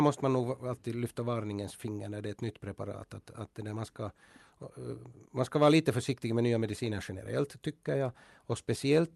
måste man nog alltid lyfta varningens finger när det är ett nytt preparat. Att, att det där man ska eh, man ska vara lite försiktig med nya mediciner generellt tycker jag. Och speciellt